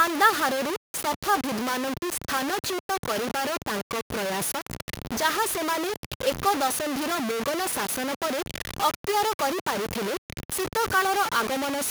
କାନ୍ଦାହାରରୁ ସଫାଭିଦ୍ମାନଙ୍କୁ ସ୍ଥାନଚ୍ୟୁତ କରିବାର ତାଙ୍କ ପ୍ରୟାସ, ଯାହା ସେମାନେ ଏକ ଦଶନ୍ଧିର ମୋଗଲ ଶାସନ ପରେ ଅକ୍ତିଆର କରିପାରିଥିଲେ, ଶୀତକାଳର ଆଗମନ